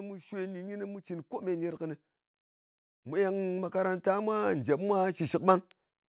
mu nɗin kɨnɨ, mu cɨn kome ner kɨnɨ. Mu eng makaranta njèp mwa shɨshɨk ɓang.